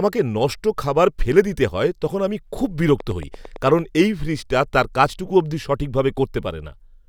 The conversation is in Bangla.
আমাকে নষ্ট খাবার ফেলে দিতে হয় তখন আমি খুব বিরক্ত হই কারণ এই ফ্রিজটা তার কাজটুকু অবধি সঠিকভাবে করতে পারে না!